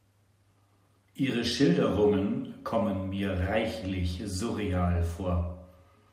Ihre Schilderungen kommen mir reichlich surreal vor.